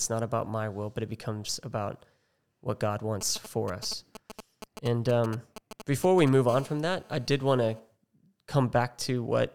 it's not about my will, but it becomes about what God wants for us. And um, before we move on from that, I did want to come back to what